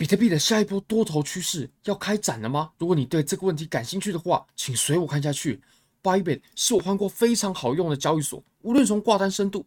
比特币的下一波多头趋势要开展了吗？如果你对这个问题感兴趣的话，请随我看下去。Bybit 是我换过非常好用的交易所，无论从挂单深度、